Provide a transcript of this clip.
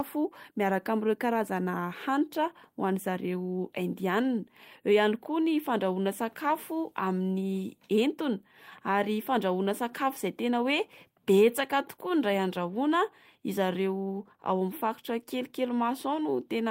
miaraka amin'ireo karazana hanitra ho an'izareo Indiana. Eo ihany koa ny fandrahoana sakafo amin'ny entona, ary fandrahoana sakafo izay tena oe betsaka tokoa ny iray andrahona izareo ao amin'ny faritra kelikely maso ao no tena